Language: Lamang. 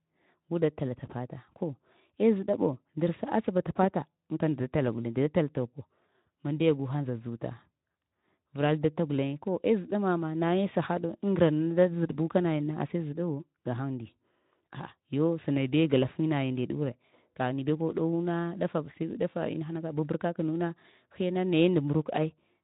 gudada tala tapata ko eh zəɗa ɓo, dara-asaba tapa ta, aŋ kə dada tala guleŋ, gu dada tala topo, mandaya guhaŋ zazuta vəral data guleŋ ko eh zəɗa mama, naye sa ha aŋ grana da zəɗ-bu ka nayin na ashe zəɗo gaheŋ ndi a'a sənabew glaɗaf nayin nda neɗure, kaghini bee kol dowuna dafa-bə-dafa inahana baber kanuna hiyana naye nda inbruk ai